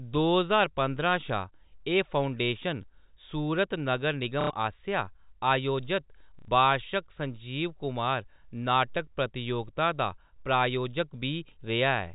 दो ज्हार पंदरां शा एह्‌‌ फाउंडेशन सूरत नगर निगम आसेआ आयोजत बार्शक संजीव कुमार नाटक प्रतियोगता दा प्रायोजक बी रेहा ऐ।